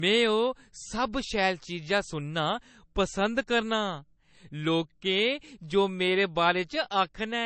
में ओह् सब शैल चीजां सुनना पसंद करना आं, लोकें जो मेरे बारे च आखना